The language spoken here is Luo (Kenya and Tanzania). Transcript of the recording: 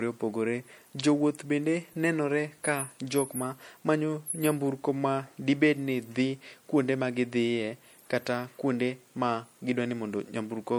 opogore. Jowuoth bende nenore ka jokma manyo nyamburko ma dibedni dhi kuonde magidhiye kata kuonde ma gidwani mondo nyamburkogo